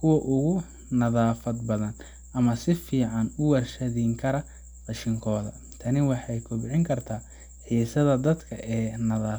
kuwa ugu nadaafad badan ama si fiican u warshadayn kara qashinkooda. Tani waxay kobcin kartaa xiisaha dadka ee